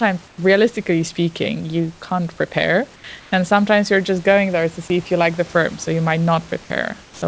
realistically speaking you can't prepare and sometimes you're just going there to see if you like the firm so you might not prepare so